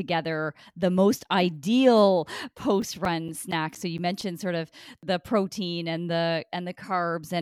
together the most ideal post run snack, so you mentioned sort of the protein and the and the carbs, and